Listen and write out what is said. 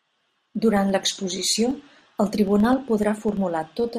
Durant l'exposició el tribunal podrà formular totes